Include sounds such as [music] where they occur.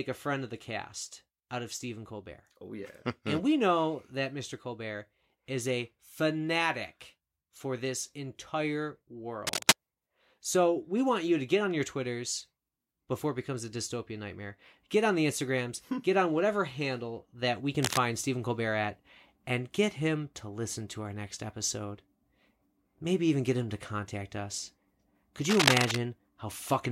a friend of the cast out of Stephen Colbert. Oh yeah. [laughs] and we know that Mr. Colbert is a fanatic for this entire world. So we want you to get on your Twitters before it becomes a dystopian nightmare. Get on the Instagrams, [laughs] get on whatever handle that we can find Stephen Colbert at, and get him to listen to our next episode. Maybe even get him to contact us. Could you imagine how fucking